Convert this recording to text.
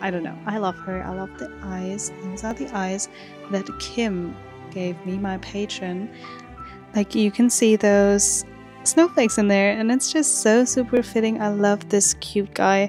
I don't know. I love her. I love the eyes. Those are the eyes that Kim gave me, my patron. Like you can see those snowflakes in there, and it's just so super fitting. I love this cute guy.